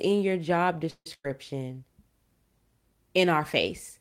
in your job description in our face?